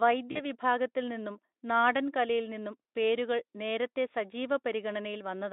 വൈദ്യ വിഭാഗത്തിൽ നിന്നും നാടൻ കലയിൽ നിന്നും പേരുകൾ നേരത്തെ സജീവ പരിഗണനയിൽ വന്നതാണ്